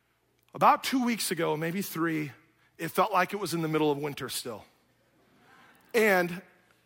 About two weeks ago, maybe three, it felt like it was in the middle of winter still. And